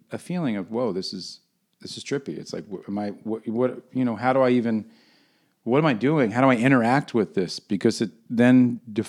a feeling of whoa, this is this is trippy. It's like, am I what, what you know? How do I even? What am I doing? How do I interact with this? Because it then